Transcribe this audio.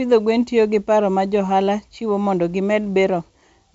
pidho gwen tiyo gi paro ma jo ohala chiwo mondo gimed bero